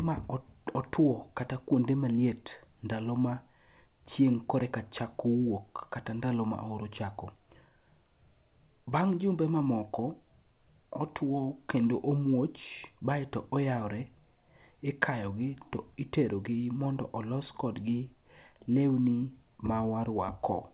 ma otuwo kata kwonde maliet ndalo ma chieng' koreka chako wuok kata ndalo ma oro chako. Bang' jumbe mamoko, otuwo kendo omuoch baeto oyawre ,ikayogi to iterogi mondo olos kodgi lewni ma warwako.